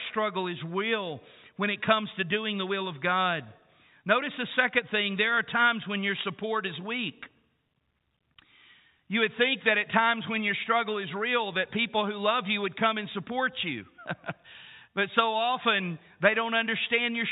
struggle is real when it comes to doing the will of God. Notice the second thing there are times when your support is weak. You would think that at times when your struggle is real, that people who love you would come and support you. but so often, they don't understand your